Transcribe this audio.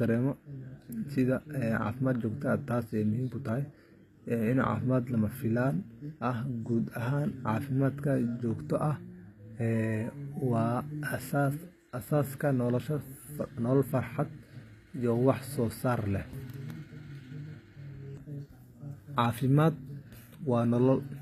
Guud ahaan, caafimaad joogto ah waa aasaaska nolol farxad iyo wax soo saar leh cifimaad waa nolol.